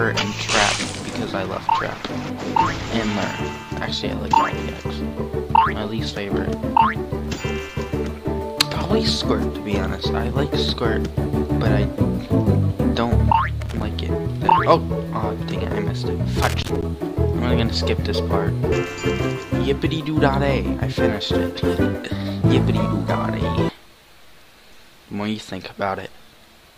and trap because I love trap and lure. Actually, I like Polydex. My least favorite. Probably Squirt, to be honest. I like Squirt, but I don't like it. Oh, oh, dang it, I missed it. Fudge. I'm really gonna skip this part. Yippity doo dot A. I finished it. Yippity doo da A. The more you think about it,